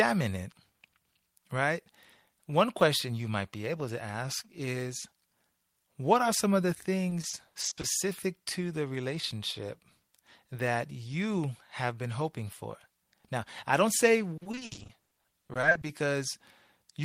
examine it, right? One question you might be able to ask is what are some of the things specific to the relationship that you have been hoping for? Now, I don't say we, right? Because you